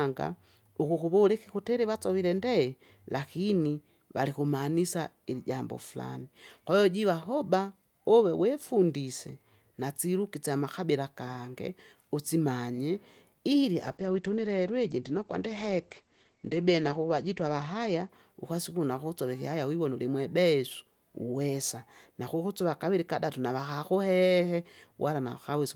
ukukuvula iki kuti ili wasovile ndee, lakini valikumanisa ilijambo flani. Kwahiyo jiva hoba uwe wifundise nasiruga isyamakabila akange usimanye ili apia witunile iji ndinokwa ndiheke, ndibie nakuvajitu avahaya, ukasuku nakusove ikihaya wiwona ulimwebesu, uwesa. Nakukusuva kaviri kadatu navahakuhehe wala nakawesa